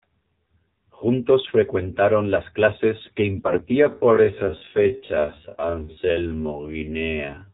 Juntos frecuentaron las clases que impartía por esas fechas Anselmo Guinea.